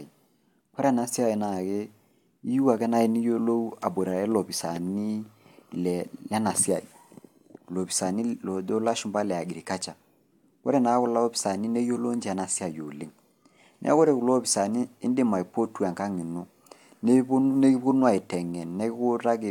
Oore eena siai naa eyieu ake naaji niyiolou aboitare ilopisaani lena siai. Ilopisani loojo ilashumba iile agriculture. Iyiolo naa kulo opisani neyiolo ninche eena siai oleng'. Niaku iyolo kulo opisani naa iidim aipotu enkang' iino, nikiponu nekiponu aiteng'en nekiutaki